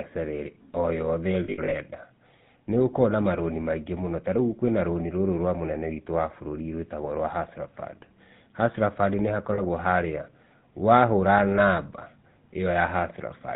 biacara o yothe ĩrĩa ũrenda. Nĩ gũkoragwo na marũni maingĩ mũno. Ta rĩu kwĩna rũni rũrũ rwa mũnene witũ wa bũrũri rwĩtagwo Hustler Fund. Hustler Fund nĩ hakoragwo harĩa wahũra namba, ĩyo ya Hustler Fund,